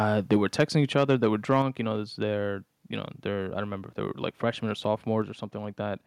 uh, they were texting each other. They were drunk. You know, there's their you know they're I don't remember if they were like freshmen or sophomores or something like that